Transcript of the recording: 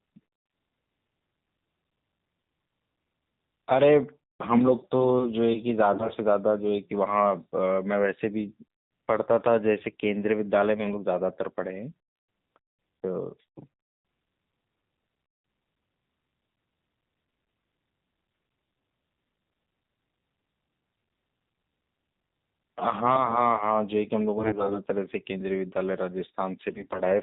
अरे हम लोग तो जो है कि ज्यादा से ज्यादा जो है कि वहाँ अ, मैं वैसे भी पढ़ता था जैसे केंद्रीय विद्यालय में हम लोग ज्यादातर पढ़े हैं तो हाँ हाँ हाँ जेई के हम लोगों ने ज्यादातर ऐसे केंद्रीय विद्यालय राजस्थान से भी पढ़ा है